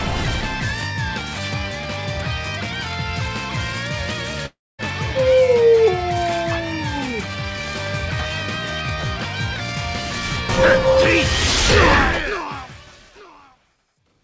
打